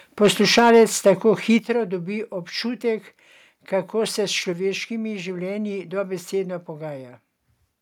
Poslušalec tako hitro dobi občutek, kako se s človeškimi življenji dobesedno pogaja.